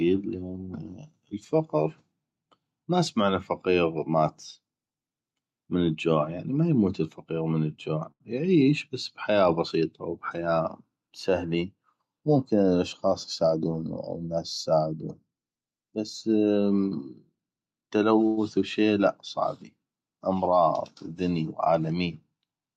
اكيد لان الفقر ما سمعنا فقيغ مات من الجوع يعني ما يموت الفقيغ من الجوع يعيش بس بحياة بسيطة وبحياة سهلي ممكن أن الاشخاص يساعدونو أو الناس تساعدو بس تلوث وشي لا صعبي امراض ودني وعالمين